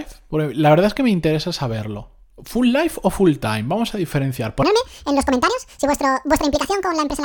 la verdad es que me interesa saberlo. ¿Full life o full time? Vamos a diferenciar. Ponerme en los comentarios si vuestro, vuestra implicación con la empresa en